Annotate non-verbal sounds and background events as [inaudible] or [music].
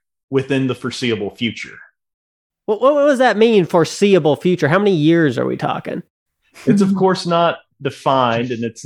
within the foreseeable future. what, does that mean, foreseeable future? How many years are we talking? It's, of [laughs] course, not defined and it's